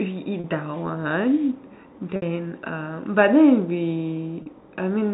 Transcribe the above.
we eat that one then err but then we I mean